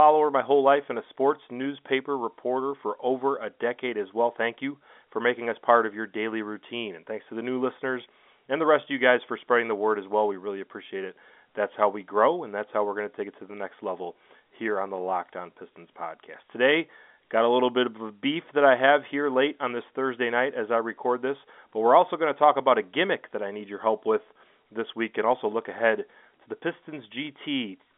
follower my whole life, and a sports newspaper reporter for over a decade as well. Thank you for making us part of your daily routine. And thanks to the new listeners and the rest of you guys for spreading the word as well. We really appreciate it. That's how we grow, and that's how we're going to take it to the next level here on the Locked On Pistons podcast. Today, Got a little bit of a beef that I have here late on this Thursday night as I record this, but we're also going to talk about a gimmick that I need your help with this week and also look ahead to the Pistons GT